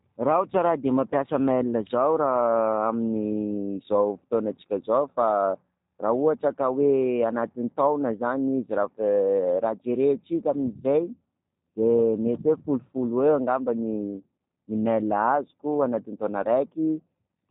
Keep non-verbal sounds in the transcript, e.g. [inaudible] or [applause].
R'aho tsa raha de mampiasa mail zao raha amin [hesitation] 'izao fotoanatsika zao fa raha ohatra ka hoe anatin'ny taona zany izy ra- raha jerentsika amzay de mety hoe folofolo eo ngamba mail azoko anatin'ny taona araiky,